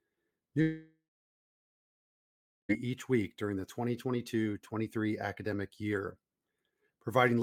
New each week during the 2022 23 academic year, providing